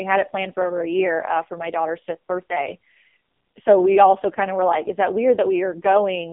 had it planned for over a year uh, for my daughter's fifth birthday. So we also kind of were like, is that weird that we are going